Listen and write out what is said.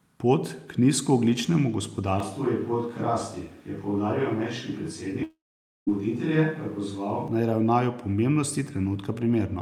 Pot k nizkoogljičnemu gospodarstvu je pot k rasti, je poudaril ameriški predsednik, voditelje pa je pozval, naj ravnajo pomembnosti trenutka primerno.